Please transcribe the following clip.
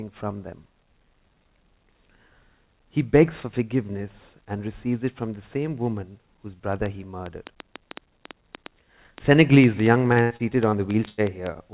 from them. He begs for forgiveness and receives it from the same woman whose brother he murdered. Senegalese, the young man seated on the wheelchair here,